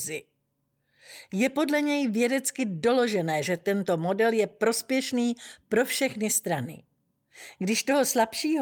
Je podle něj vědecky doložené, že tento model je prospěšný pro všechny strany. Když toho slabšího